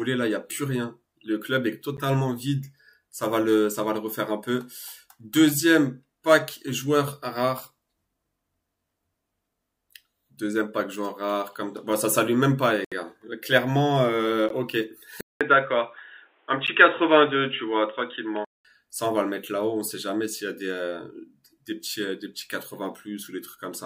voulez. Là, il n'y a plus rien. Le club est totalement vide. Ça va le, ça va le refaire un peu. Deuxième pack joueur rare. Deuxième pack joueur rare. Comme... Bon, ça s'allume même pas, les gars. Clairement, euh, ok. D'accord. Un petit 82, tu vois, tranquillement. Ça, on va le mettre là-haut. On ne sait jamais s'il y a des, euh, des, petits, euh, des petits 80 plus ou des trucs comme ça